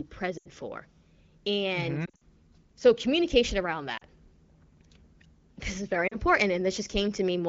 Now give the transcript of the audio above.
present for. And mm-hmm. so communication around that. This is very important. And this just came to me more